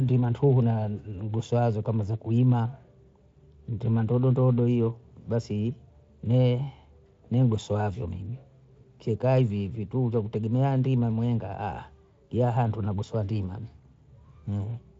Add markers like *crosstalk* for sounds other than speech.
ndima ntuhu na *hesitation* nigosowazo kama za kuima, ndima ndogondogo hiyo, basi ne *hesitation* negosowazo mimi, kio kaa hivihivi tu vyakutegemea ndima mwinga *hesitation* yahantu nagosowa ndima *hesitation*